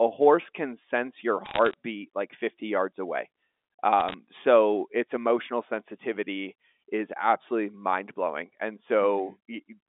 a horse can sense your heartbeat like 50 yards away um, so its emotional sensitivity is absolutely mind blowing and so mm-hmm.